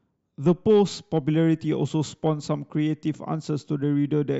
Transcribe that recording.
the post's popularity also spawned some creative answers to the riddle that